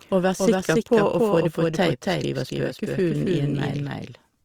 Og vær sikker på å få det på tape, skriver spøkefuglen i en mail.